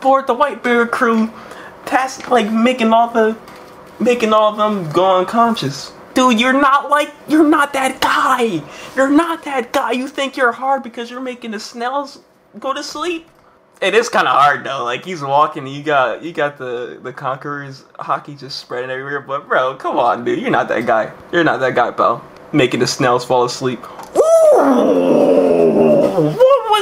aboard the Whitebeard crew, past like making all the, making all them go unconscious. Dude, you're not like, you're not that guy. You're not that guy. You think you're hard because you're making the snails go to sleep. It is kind of hard though. Like he's walking, you got you got the the Conquerors Haki just spreading everywhere. But bro, come on, dude, you're not that guy. You're not that guy, pal. Making the snails fall asleep. Ooh, what